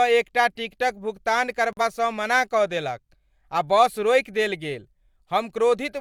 एकटा अपन टिकटक भुगतान करबासँ मना कऽ देलक आ बस रोकि देल गेल। हम क्रोधित